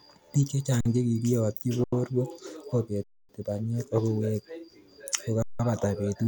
Bik chechang chekikiyotchi borwek kobeti banyek ak kowek kokebata